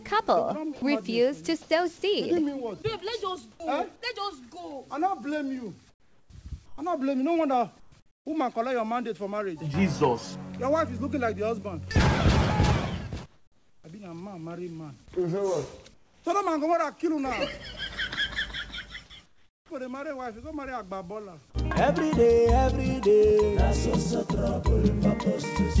couple refuse to sow seed, babe, let's just go. Eh? Let's just go. I not blame you. I not blame you. No wonder woman call your mandate for marriage. Jesus. Your wife is looking like the husband. I been a man, married man. so that man gonna kill you now. People they marry wife, you go marry Agbabola. Every day, every day, that's so trouble for